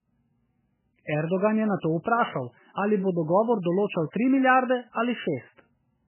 Erdogan je nato vprašal, ali bo dogovor določal tri milijarde ali šest.